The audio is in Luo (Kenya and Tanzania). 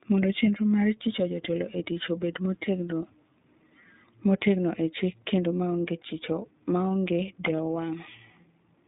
mondo chenro mar thicho jotelo e tich obed motegno e chik kendo maonge dewo wang'."